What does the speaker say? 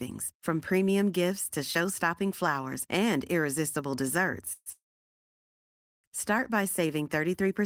savings, from premium gifts to show stopping flowers and irresistible desserts. Start by saving 33%